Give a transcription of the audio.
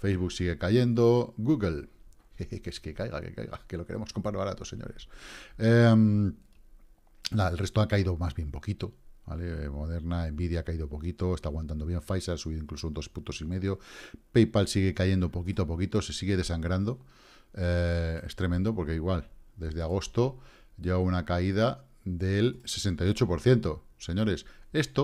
Facebook sigue cayendo, Google que es que caiga, que caiga, que lo queremos comprar barato, señores. Em, el resto ha caído más bien poquito, Moderna, Nvidia ha caído poquito, está aguantando bien, Pfizer ha subido incluso un dos puntos y medio, PayPal sigue cayendo poquito a poquito, se sigue desangrando, eh, es tremendo porque igual, desde agosto lleva una caída del 68%, señores, esto,